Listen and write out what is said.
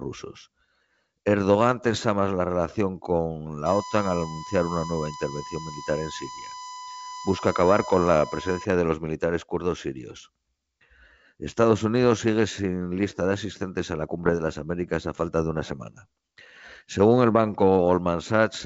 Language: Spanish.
rusos. Erdogan tensa más la relación con la OTAN al anunciar una nueva intervención militar en Siria. Busca acabar con la presencia de los militares kurdos sirios. Estados Unidos sigue sin lista de asistentes a la cumbre de las Américas a falta de una semana. Según el banco Goldman Sachs,